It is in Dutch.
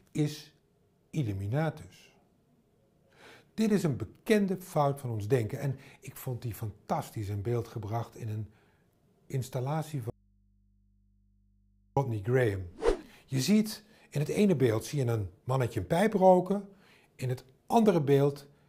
is Illuminatus. Dit is een bekende fout van ons denken en ik vond die fantastisch in beeld gebracht in een installatie van Rodney Graham. Je ziet in het ene beeld zie je een mannetje een pijp roken, in het andere beeld